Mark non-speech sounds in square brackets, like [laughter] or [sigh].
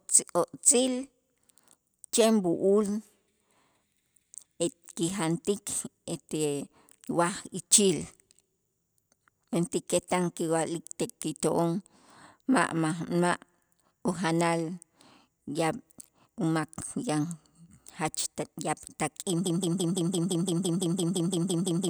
otz- o'tzil chen b'u'ul et' kijantik ete waj ichil, mentäkej tan kiwa'lik te kito'on ma' maj ma' ujanal yaab' umak yan jach [noise] yaab' tak'in